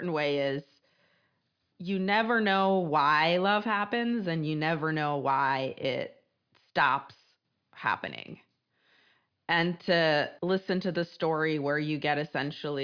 way is you never know why love happens and you never know why it stops happening. And to listen to the story where you get essentially,